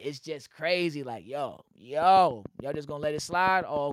It's just crazy. Like, yo, yo, y'all just gonna let it slide? Oh,